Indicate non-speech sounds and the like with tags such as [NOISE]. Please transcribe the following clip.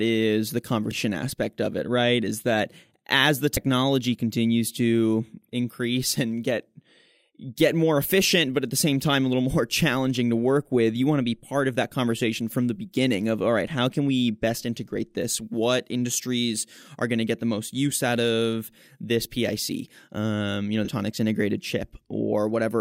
is the conversation aspect of it right is that as the technology continues to increase and get get more efficient, but at the same time, a little [LAUGHS] more challenging to work with. You want to be part of that conversation from the beginning of, all right, how can we best integrate this? What industries are going to get the most use out of this PIC, um, you know, photonics integrated chip or whatever